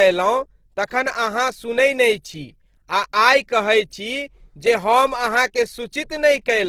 कयलहुँ तखन अहाँ सुनै नै छी आ आइ कहै छी जे हम अहाँकेँ सूचित नहि